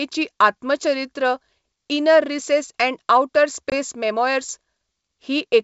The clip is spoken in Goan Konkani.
आत्मचरित्र 'inner recess and outer space memoirs' he